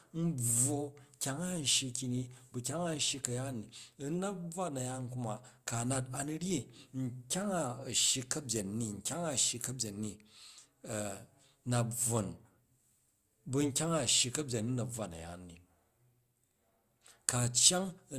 n bvwo kyang a nshyi ki ni ba̱ kyang a n shyi ka̱ya ni ni, u na̱bvwa na̱yaan kuma ku a̱ rat a̱ nu zyyi nkyang a a shyi ka̱nyen ni a na bvwon bu nkyang a shyi ka̱byen u na̱bnvwa na̱yaan ni, ku a cyang u